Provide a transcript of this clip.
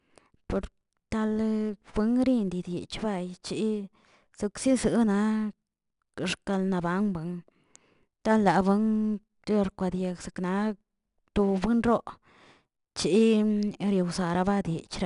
por tale ngrin dirich bayechi soksisosna axkanabamblan, talabuen ker kwadie sekna to buen roo chi reusarabadiecha